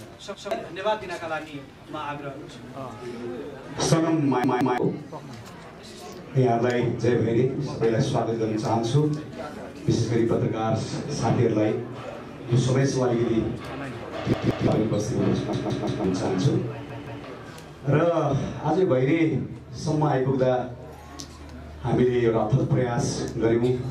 सबैलाई धन्यवाद दिनका लागि म आग्रह गर्छु यहाँहरूलाई जय भैरी सबैलाई स्वागत गर्न चाहन्छु विशेष गरी पत्रकार साथीहरूलाई यो समयसम्म अलिकति ढिलो भए तापनि बस्दै गर्नुहोस् धन्यवाद दिन चाहन्छु र आज भैरीसम्म आइपुग्दा हामीले एउटा अथक प्रयास गऱ्यौँ